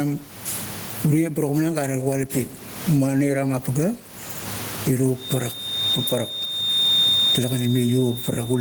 urie bar ogamanang gare kualapik, muana ira mapaga? Iro parak, paparak. Talegan ime io paparak ula